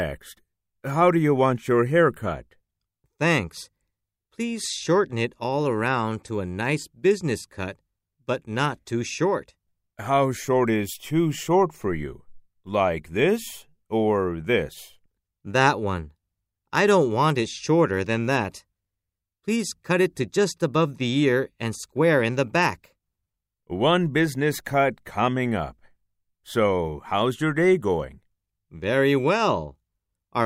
next. How do you want your hair cut? Thanks. Please shorten it all around to a nice business cut, but not too short. How short is too short for you? Like this or this? That one. I don't want it shorter than that. Please cut it to just above the ear and square in the back. One business cut coming up. So, how's your day going? Very well. Our